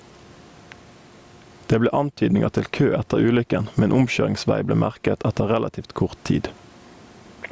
Det ble antydninger til kø etter ulykken, men omkjøringsvei ble merket etter relativt kort tid.